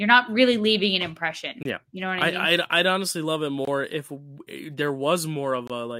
not really leaving an impression. Yeah. You know what I mean? I, I'd, I'd honestly love it more if there was more of a like